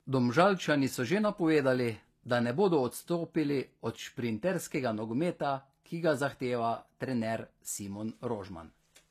Domžalčani so že napovedali, da ne bodo odstopili od šprinterskega nogometa, ki ga zahteva trener Simon Rožman.